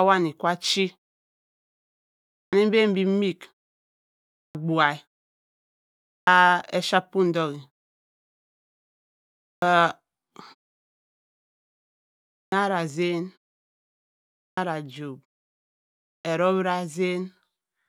ni mbenbi-mik abuagha sa eshapum odok. Naira-nehen. Naira-ijobh. Erobh-okuma-nchen.